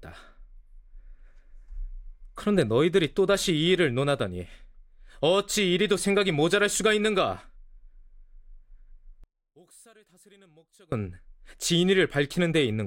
그런데 너희들이 또다시 이 일을 논하다니 어찌 이리도 생각이 모자랄 수가 있는가? 옥사를 다스리는 목적은 진위를 밝히는 데에 있는